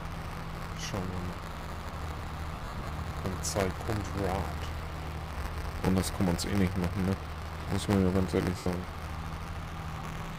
Schauen wir mal. Polizei kommt round. Und das kann man es eh nicht machen, ne? Muss man ja ganz ehrlich sagen.